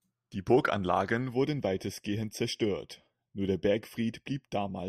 Die Burganlagen wurden weitestgehend zerstört, nur der Bergfried blieb damals